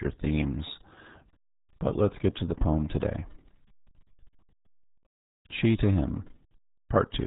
themes. But let's get to the poem today. She to Him, Part 2.